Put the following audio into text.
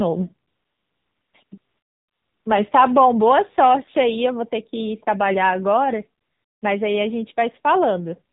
novo. Mas tá bom, boa sorte aí. Eu vou ter que ir trabalhar agora. Mas aí a gente vai se falando.